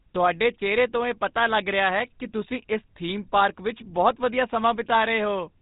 ਤੁਹਾਡੇ ਚਿਹਰੇ ਤੋਂ ਇਹ ਪਤਾ ਲੱਗ ਰਿਹਾ ਹੈ ਕਿ ਤੁਸੀਂ ਇਸ ਥੀਮ ਪਾਰਕ ਵਿੱਚ ਬਹੁਤ ਵਧੀਆ ਸਮਾਂ ਬਿਤਾ ਰਹੇ ਹੋ।